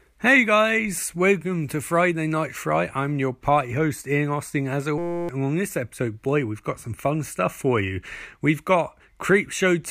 Hey guys, welcome to Friday Night Fright. I'm your party host Ian Austin as always, and on this episode, boy, we've got some fun stuff for you. We've got Creepshow